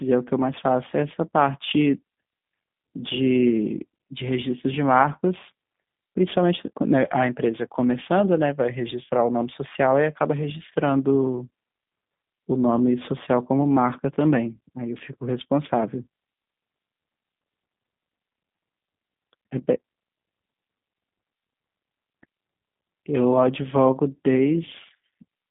e é o que eu mais faço, é essa parte de, de registro de marcas, principalmente quando né, a empresa começando, né, vai registrar o nome social e acaba registrando o nome social como marca também. Aí eu fico responsável. É pe- Eu advogo desde